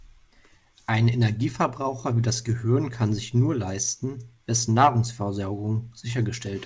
Einen Energieverbraucher wie das Gehirn kann sich nur leisten, wessen Nahrungsversorgung sichergestellt